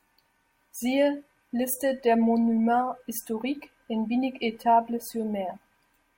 Siehe: Liste der Monuments historiques in Binic-Étables-sur-Mer